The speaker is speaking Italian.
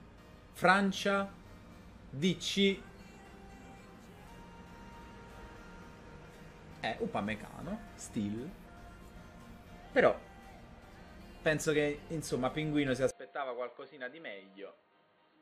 Francia DC è Upamecano, still. Però penso che, insomma, Pinguino si aspettava qualcosina di meglio.